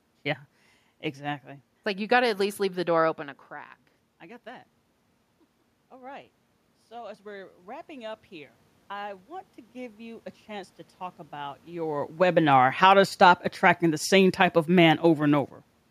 Yeah, exactly. It's like you got to at least leave the door open a crack. I got that. All right. So as we're wrapping up here, I want to give you a chance to talk about your webinar, How to Stop Attracting the Same Type of Man Over and Over.